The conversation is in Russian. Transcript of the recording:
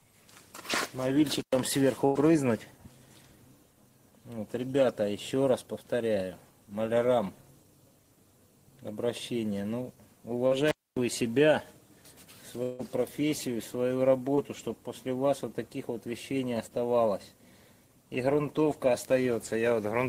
Мовильчиком сверху брызнуть. Вот, ребята, еще раз повторяю малярам обращение. Ну, уважайте вы себя, свою профессию, свою работу, чтобы после вас вот таких вот вещей не оставалось. И грунтовка остается. Я вот